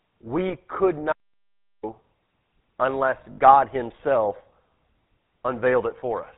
we could not know unless God Himself unveiled it for